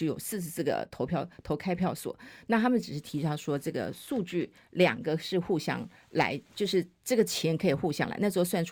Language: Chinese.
有四十四个投票投开票所，那他们只是提出说这个数据两个是互相来，就是这个钱可以互相来，那时候算出